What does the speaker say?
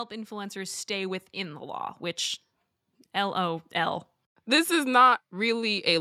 influencers stay within the law," which L O L. This is not really a